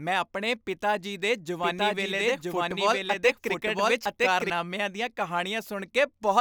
ਮੈਂ ਆਪਣੇ ਪਿਤਾ ਜੀ ਦੇ ਜਵਾਨੀ ਵੇਲੇ ਦੇ ਫੁੱਟਬਾਲ ਅਤੇ ਕ੍ਰਿਕਟ ਵਿੱਚ ਕਾਰਨਾਮਿਆਂ ਦੀਆਂ ਕਹਾਣੀਆਂ ਸੁਣ ਕੇ ਬਹੁਤ